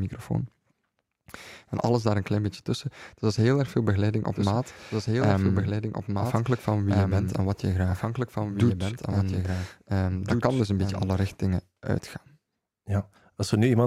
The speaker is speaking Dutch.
microfoon. En alles daar een klein beetje tussen. Dus dat is heel erg veel begeleiding op maat, ehm, afhankelijk van wie je bent en wat je graag doet. En ehm, dat kan dus een beetje alle richtingen uitgaan. Ja, als er nu iemand